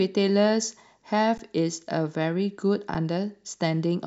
retailers have is a very good understanding